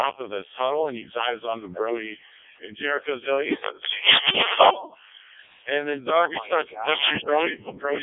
of the tunnel and he dives onto uh. Brody. And Jericho's yelling, He's a bat out of hell. And then oh Darby oh starts God. punching Brody, but Brody's